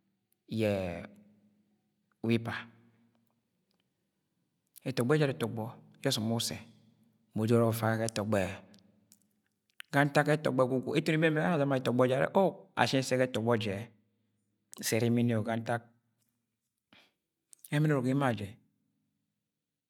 ye wi ipa ọtọgbọ ẹjara ẹtogbọ yẹ ọsǫm usse mu udoro ọrọk ufe ga ẹtǫgbọẹ ga ntak ẹtọgbọ ẹgwugwu eto ni bẹng–bẹng ba anọng ada ma ga ėtọgbọ jẹ are oh ashi nsẹ ga ẹtọgbọ je sẹ erimi ni––o ga ntak ẹmẹn ọrọk ẹmo ajẹ